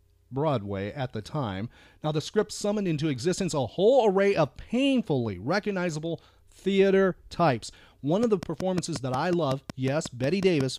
Broadway at the time. Now, the script summoned into existence a whole array of painfully recognizable theater types. One of the performances that I love, yes, Bette Davis,